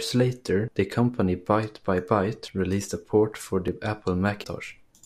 later, the company Byte by Byte released a port for the Apple Macintosh.